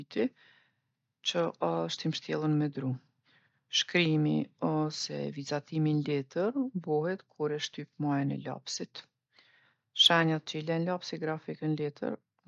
që osht i mshtjellun me dru. Shkrimi ose vizatimi n'letër bohet kur e shtyp majën e lapsit. Shenjat që i len lapsi grafik n'letër